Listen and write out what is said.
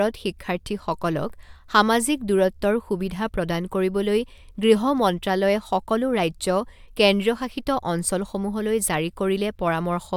শিক্ষাৰ্থীসকলক সামাজিক দুৰত্বৰ সুবিধা প্ৰদান কৰিবলৈ গৃহ মন্ত্ৰালয়ে সকলো ৰাজ্য কেন্দ্ৰীয়শাসিত অঞ্চলসমূহলৈ জাৰী কৰিলে পৰামৰ্শৱলী